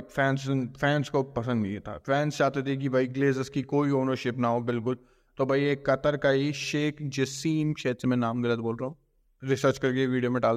fans fans को पसंद नहीं था फैंस चाहते थे कि भाई ग्लेजर्स की कोई ओनरशिप ना हो बिल्कुल तो भाई एक कतर का ही शेख जसीम शेख से मैं नाम गलत बोल रहा हूँ रिसर्च करके वीडियो में डाल